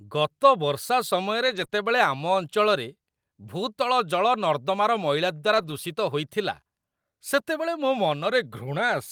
ଗତ ବର୍ଷା ସମୟରେ ଯେତେବେଳେ ଆମ ଅଞ୍ଚଳରେ ଭୂତଳ ଜଳ ନର୍ଦ୍ଦମାର ମଇଳା ଦ୍ୱାରା ଦୂଷିତ ହୋଇଥିଲା, ସେତେବେଳେ ମୋ ମନରେ ଘୃଣା